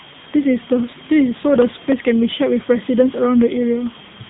this is those this is so the space can be shared with residents around the area